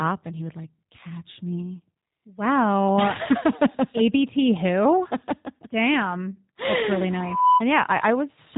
stop and he would like catch me. Wow. ABT who? Damn. That's really nice. And yeah, I, I, was so